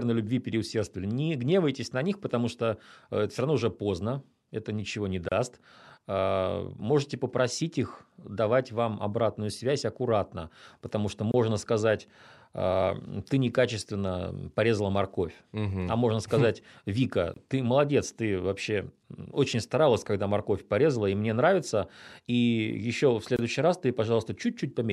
любви переусердствовали. Не гневайтесь на них, потому что э, это все равно уже поздно это ничего не даст. Э, можете попросить их давать вам обратную связь аккуратно, потому что можно сказать, а, ты некачественно порезала морковь. Угу. А можно сказать, хм. Вика, ты молодец, ты вообще очень старалась, когда морковь порезала, и мне нравится. И еще в следующий раз ты, пожалуйста, чуть-чуть